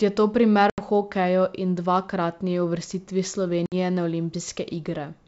je to primer hokeju in dvakratni uvrstitvi Slovenije na olimpijske igre.